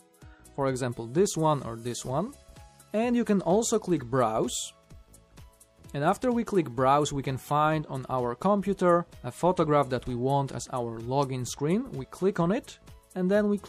for example this one or this one, and you can also click browse and after we click browse, we can find on our computer a photograph that we want as our login screen. We click on it and then we